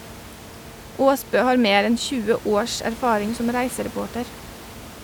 Aasbø har mer enn 20 års erfaring som reisereporter.